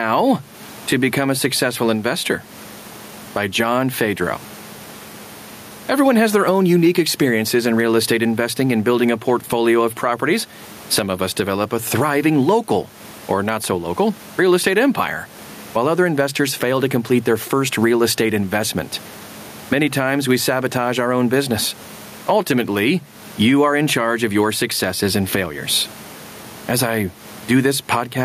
now to become a successful investor by John Fedro. Everyone has their own unique experiences in real estate investing and building a portfolio of properties. Some of us develop a thriving local, or not so local, real estate empire, while other investors fail to complete their first real estate investment. Many times we sabotage our own business. Ultimately, you are in charge of your successes and failures. As I do this podcast,